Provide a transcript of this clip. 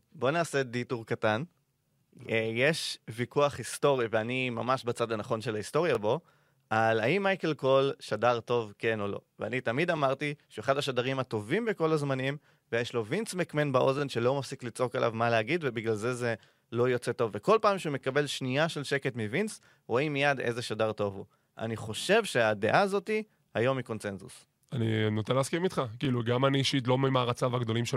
בוא נעשה דיטור קטן. אה, יש ויכוח היסטורי, ואני ממש בצד הנכון של ההיסטוריה בו, על האם מייקל קול שדר טוב, כן או לא. ואני תמיד אמרתי שהוא אחד השדרים הטובים בכל הזמנים, ויש לו וינץ מקמן באוזן שלא מפסיק לצעוק עליו מה להגיד, ובגלל זה זה לא יוצא טוב. וכל פעם שהוא מקבל שנייה של שקט מווינץ, רואים מיד איזה שדר טוב הוא. אני חושב שהדעה הזאתי היום היא קונצנזוס. אני נוטה להסכים איתך. כאילו, גם אני אישית לא ממערציו הגדולים של